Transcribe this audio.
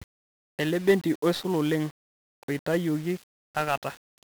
elebendi oisul oleng' oitayioki akata